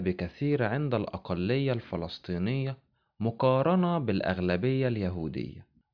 بكثير عند الأقلية الفلسطينية مقارنة بالأغلبية اليهودية